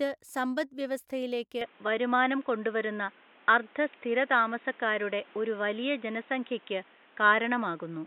ഇത് സമ്പദ്‌വ്യവസ്ഥയിലേക്ക് വരുമാനം കൊണ്ടുവരുന്ന അർദ്ധ സ്ഥിരതാമസക്കാരുടെ ഒരു വലിയ ജനസംഖ്യയ്ക്ക് കാരണമാകുന്നു.